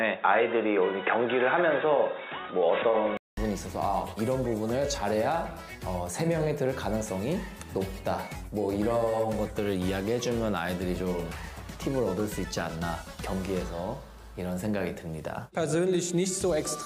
아이들이 경기를 하면서 뭐 어떤 부분이 있어서 아, 이런 부분을 잘해야 어, 3명이들 가능성이 높다 뭐 이런 것들을 이야기해주면 아이들이 좀 팁을 얻을 수 있지 않나 경기에서 이런 생각이 듭니다. Persönlich nicht so